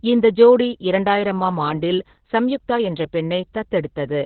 இந்த ஜோடி இரண்டாயிரம் ஆம் ஆண்டில் சம்யுக்தா என்ற பெண்ணை தத்தெடுத்தது.